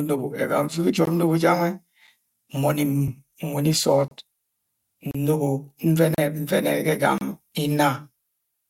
nnonobo. E̱ganyang uzuge jọp nnobo jẹ gangẹ Nvẹnẹ ga ẹganyang inna.